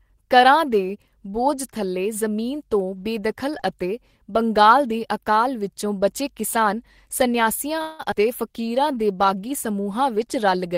ਕਰਾਂ ਦੇ ਬੋਝ ਥੱਲੇ ਜ਼ਮੀਨ ਤੋਂ ਬੇਦਖਲ ਅਤੇ ਬੰਗਾਲ ਦੇ ਅਕਾਲ ਵਿਚੋਂ ਬਚੇ ਕਿਸਾਨ ਸਨਿਆਸੀਆਂ ਅਤੇ ਫਕੀਰਾਂ ਦੇ ਬਾਗੀ ਸਮੂਹਾਂ ਵਿਚ ਰਲ